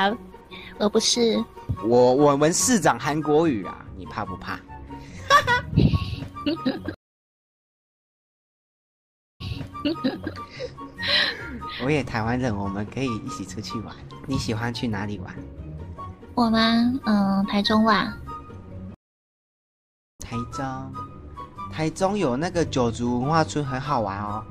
我不是。我我们市长韩国语啊，你怕不怕？我也台湾人，我们可以一起出去玩。你喜欢去哪里玩？我吗？嗯，台中啦。台中，台中有那个九族文化村很好玩哦。